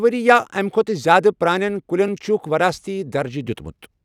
ؤری یا اَمہِ کھۄتہٕ زِیٛادٕ پرٛانین کُلٮ۪ن چھُکھ ورَٲثتی درجہٕ دِیُوتمُت۔